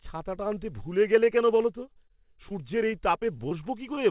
ছাতাটা আনতে ভুলে গেলে কেন বলো তো? সূর্যের এই তাপে বসবো কি করে